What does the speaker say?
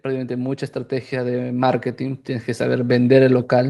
prácticamente mucha estrategia de marketing, tienes que saber vender el local